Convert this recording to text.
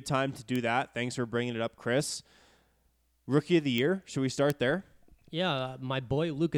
time to do that. Thanks for bringing it up, Chris. Rookie of the year. Should we start there? Yeah, my boy Luka